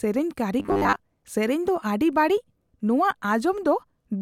ᱥᱮᱨᱮᱧ ᱠᱟᱹᱨᱤᱜᱚᱞᱟᱜ ᱥᱮᱨᱮᱧ ᱫᱚ ᱟᱹᱰᱤ ᱵᱟᱹᱲᱤᱡ ᱾ ᱱᱚᱶᱟ ᱟᱸᱡᱚᱢ ᱫᱚ